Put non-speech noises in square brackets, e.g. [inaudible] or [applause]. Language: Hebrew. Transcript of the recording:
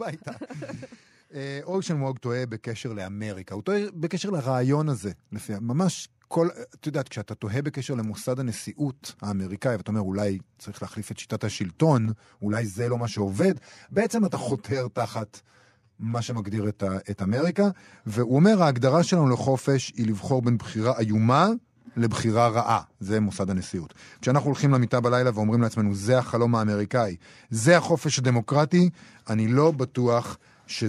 הביתה. [laughs] אה, אורשן ווג טועה בקשר לאמריקה, הוא טועה בקשר לרעיון הזה, לפי, ממש כל, את יודעת, כשאתה תוהה בקשר למוסד הנשיאות האמריקאי, ואתה אומר, אולי צריך להחליף את שיטת השלטון, אולי זה לא מה שעובד, בעצם אתה חותר תחת מה שמגדיר את, את אמריקה, והוא אומר, ההגדרה שלנו לחופש היא לבחור בין בחירה איומה לבחירה רעה. זה מוסד הנשיאות. כשאנחנו הולכים למיטה בלילה ואומרים לעצמנו, זה החלום האמריקאי, זה החופש הדמוקרטי, אני לא בטוח